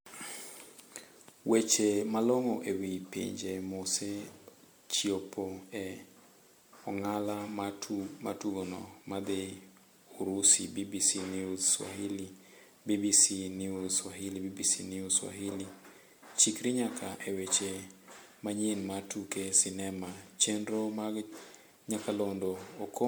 weche malong'o ewi pinje mose chiopo e ong'ala mar tugono madhi Urusi-BBC News swahili, BBC News Swahili BBC News, Swahili: Chikri nyaka e weche manyien mar tuke sinema chenro mag nyakalondo. Okombe